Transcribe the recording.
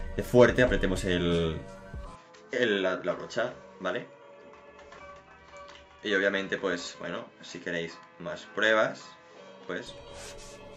de fuerte apretemos el, la, brocha, ¿vale? Y obviamente, pues, bueno, si queréis más pruebas, pues